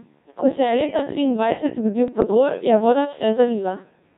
Ko se je leta triindvajset zgodil podor, je voda vse zalila.